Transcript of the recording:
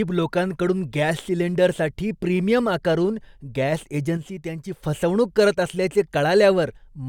लोकांकडून गॅस सिलेंडरसाठी प्रीमियम आकारून गॅस एजन्सी त्यांची फसवणूक करत असल्याचे कळल्यावर